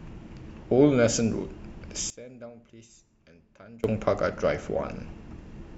Old Nelson Road Sandown Place and Tanjong Pagar Drive one